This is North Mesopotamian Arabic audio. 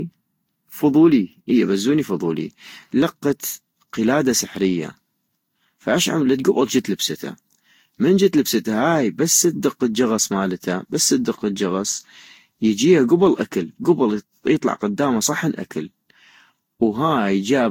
فضولي ، هي بزوني فضولي لقت قلادة سحرية فاش عملت كبل جت لبستا ، من جت لبستا هاي بس ادق الجغص مالتا بس ادق الجغص يجيها كبل آكل يطلع قداما صحن اكل ، وهاي جابت